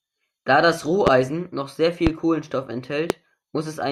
Da das Roheisen noch sehr viel Kohlenstoff enthält, muss es einen